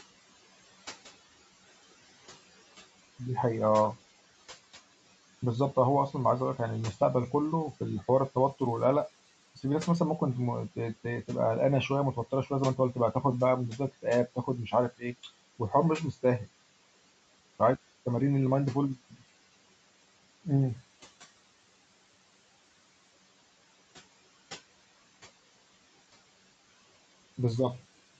دي حقيقه آه. بالظبط هو اصلا عايز اقول لك يعني المستقبل كله في الحوار التوتر والقلق بس في ناس مثلا ممكن تم- ت- ت- تبقى قلقانه شويه متوتره شويه زي ما انت قلت بقى تاخد بقى مضادات اكتئاب تاخد مش عارف ايه والحوار مش مستاهل فعايز تمارين المايند فول امم بالظبط